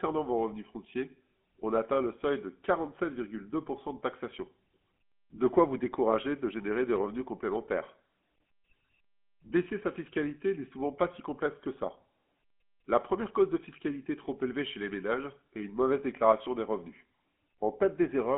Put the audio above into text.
concernant vos revenus fonciers, on atteint le seuil de 47,2% de taxation. De quoi vous décourager de générer des revenus complémentaires. Baisser sa fiscalité n'est souvent pas si complexe que ça. La première cause de fiscalité trop élevée chez les ménages est une mauvaise déclaration des revenus. En tête des erreurs